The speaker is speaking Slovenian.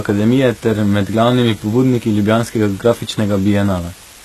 akademije ter med glavnimi pobudniki Ljubljanskega grafičnega bienala.